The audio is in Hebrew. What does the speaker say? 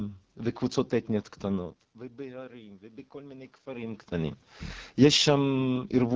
וקבוצות אתניות קטנות, ובהרים, ובכל מיני כפרים קטנים. יש שם